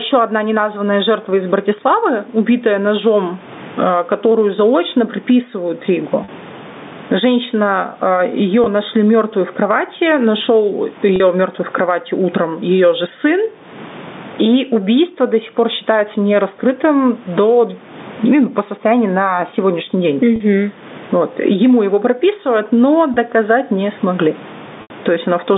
еще одна неназванная жертва из Братиславы, убитая ножом, э, которую заочно приписывают Ригу. Женщина, э, ее нашли мертвую в кровати, нашел ее мертвую в кровати утром ее же сын, и убийство до сих пор считается не раскрытым до, ну, по состоянию на сегодняшний день. Угу. Вот. Ему его прописывают, но доказать не смогли. То есть оно в то